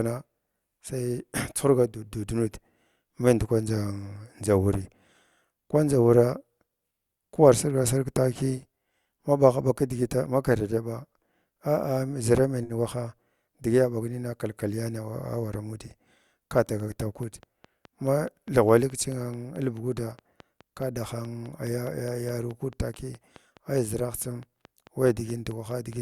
sai uhm chuhurga duud nud mai ndukwandʒa wurii kwandʒa wuras ko an asirga sirga təkiiy ma ɓagha ɓag kidigita ma karathyəmɓa a a zra menyə wnhag digiyi aɓag ning kal kayana awarna amudi ka tagak tag nud ma lughwa luug ki chingalbugudaa ka ɗaha na yaruw nund takiya ai zragh tsim whi digit ndukwaha digit